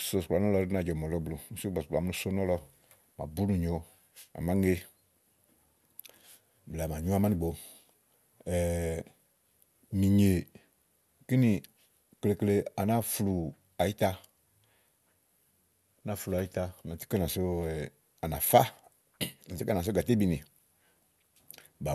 so bɔ̀sìkplà nɔ̀lɔ ɛɖí na jɔ̀ɔ̀mɔ̀lɔ blù só bɔ̀sìkplà nɔ̀lɔ, bà búlù nyo à màá ŋe, blɛ̀ɛ à mà nyú amánìbo mìnyè kínì klekle à náa fluù àyíta, à náa fluù àyita à nà tú kɛnìà so à nà fá à nàtú kɛnìà so gàlé bìínì bà nà